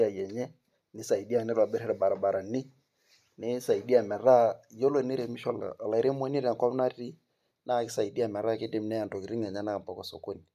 esiai, enye, nitobir ilbarinarani. nisaidia metaa, yiolot eneiremisho olairemoni te nkop natii naa kisidai, metaa keya neya ntokitin enyenak mpaka osokoni.